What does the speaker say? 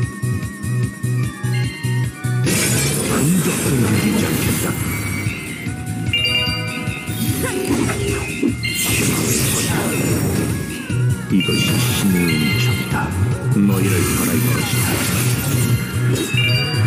완전 흔들리지 않겠다. 것이 신명인 다 너희를 벌할 것이다.